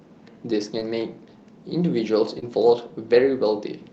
this can make individuals involved very wealthy